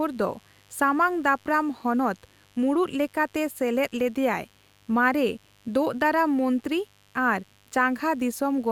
ᱡᱟᱯᱷᱚᱨᱫᱚ ᱥᱟᱢᱟᱝ ᱫᱟᱯᱨᱟᱢ ᱦᱚᱱᱚᱛ ᱢᱩᱲᱩᱛ ᱞᱮᱠᱟᱛᱮ ᱥᱮᱞᱮᱫ ᱞᱮᱫᱮᱭᱟᱭ ᱢᱟᱨᱮ ᱫᱳᱼᱫᱟᱨᱟᱢ ᱢᱚᱱᱛᱨᱤ ᱟᱨ ᱪᱟᱸᱜᱟ ᱫᱤᱥᱚᱢ